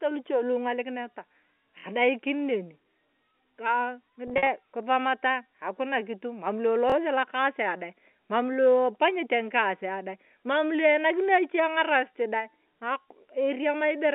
luche lu ing'olikineta ataadaikin neni ka ng'ide kisomata akuna kitu mam luelose lokasia dai mam lu ipanyete ng'ikasia dai. mam lu einakinio ache ng'arasit dai aku eriam ibere